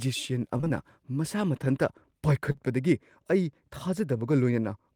magician ꯑꯃꯅ ꯃꯁꯥ ꯃꯊꯟꯇ ꯄꯥꯏꯈꯠꯄꯗꯒꯤ ꯑꯩ ꯊꯥꯖꯗꯕꯒ ꯂꯣꯏꯅꯅ